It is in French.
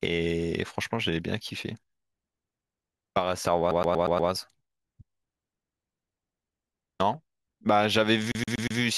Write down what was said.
Et, franchement, j'ai bien kiffé. Par à Star Wars. Non? Bah, j'avais vu,